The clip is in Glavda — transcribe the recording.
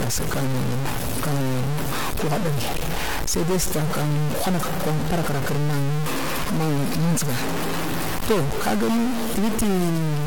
sida siggi gadir kun parak rakirman gana to madzaganin digitin